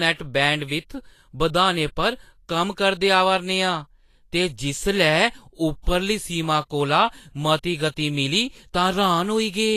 bandwidth बधाने पर कम्म करदे आवा 'रने आं ते जिसलै उप्परली सीमा कोला मती गति मिली तां र्‌हान होई गे